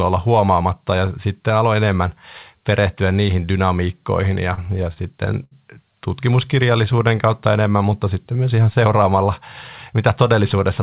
olla huomaamatta ja sitten aloin enemmän perehtyä niihin dynamiikkoihin ja, ja sitten tutkimuskirjallisuuden kautta enemmän, mutta sitten myös ihan seuraamalla, mitä todellisuudessa